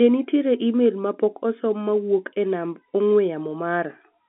nitiere imel ma pok osom ma owuok e namab ong'ue yamo mara?